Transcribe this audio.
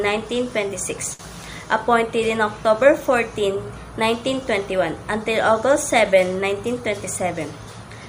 1926, appointed in October 14, 1921 until August 7, 1927.